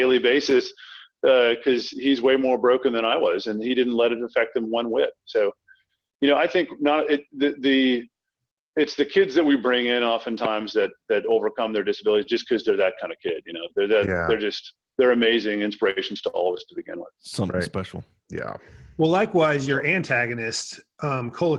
daily basis because uh, he's way more broken than I was, and he didn't let it affect him one whit. So, you know, I think not it, the the it's the kids that we bring in oftentimes that that overcome their disabilities just because they're that kind of kid. You know, they're that, yeah. they're just they're amazing inspirations to all of us to begin with. Something right. special. Yeah. Well, likewise, your antagonist um,